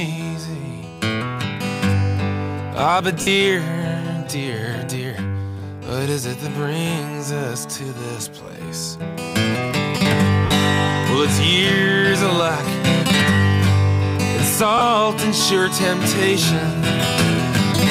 easy. Ah, but dear, dear, dear. What is it that brings us to this place? Well, it's years of luck and salt and sure temptation.